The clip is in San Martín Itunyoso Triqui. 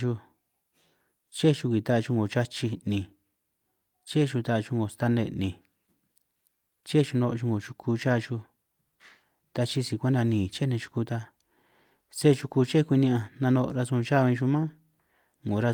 xuj, chéj xuj kita'a xuj 'ngo chachij 'nij, ché xuj kita' xuj 'ngo stane 'nij, ché xuj noo' xuj 'ngo yuku chá xuj, ta chi'i si kwenta niin ché nej yuku ta, sé yuku ché yuku ché kuni'ñanj noo', rasun cha huin xuj mán 'ngo